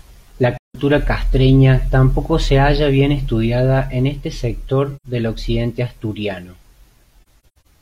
La cultura castreña tampoco se halla bien estudiada en este sector del occidente asturiano.